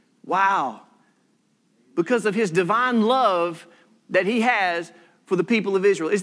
wow. Because of his divine love that he has for the people of Israel. Is